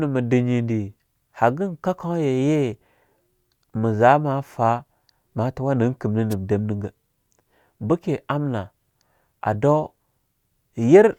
na ma dinye de hagin kakaunya ye ma zama fah ma tuwana kimninam dimnaga, be ke amna a dau yir